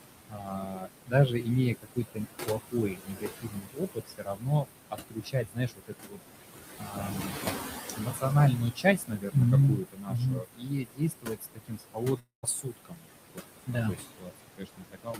А, даже имея какой-то плохой, негативный опыт, все равно отключать, знаешь, вот это вот эмоциональную часть, наверное, mm-hmm. какую-то нашу, mm-hmm. и действовать с таким, с холодным рассудком вот в да. такой ситуации. Конечно, для главного врача